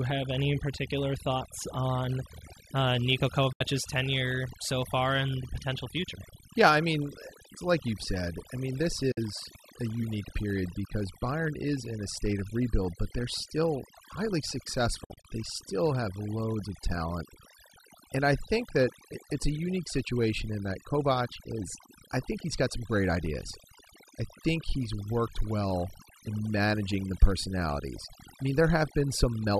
have any particular thoughts on uh, Niko Kovac's tenure so far and the potential future? Yeah, I mean, like you've said, I mean, this is a unique period because Bayern is in a state of rebuild, but they're still highly successful. They still have loads of talent. And I think that it's a unique situation in that Kovac is, I think he's got some great ideas. I think he's worked well in managing the personalities. I mean, there have been some